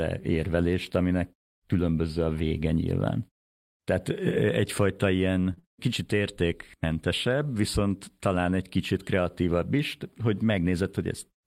érvelést, aminek különböző a vége nyilván. Tehát egyfajta ilyen kicsit értékmentesebb, viszont talán egy kicsit kreatívabb is, hogy megnézed, hogy ez